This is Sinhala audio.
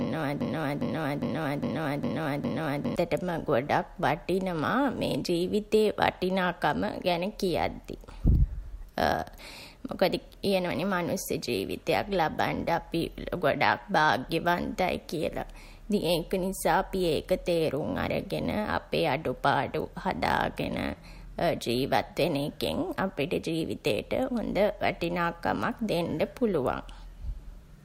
ගන්නවද ඇත්තටම ගොඩක් වටිනවා මේ ජීවිතේ වටිනාකම ගැන කියද්දී. මොකද කියනවා නේ මනුස්ස ජීවිතයක් ලබන්ඩ අපි ගොඩක් භාග්‍යවන්තයි කියලා. ඉතින් ඒක නිසා අපි ඒක තේරුම් අරගෙන අපේ අඩු පාඩු හදාගෙන ජීවත් වෙන එකෙන් අපිට ජීවිතේට හොඳ වටිනාකමක් දෙන්ඩ පුළුවන්.